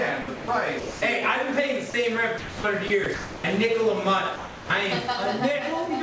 again, the price. Hey, I've been paying the same rent for 200 years. A nickel a month. I ain't a nickel. You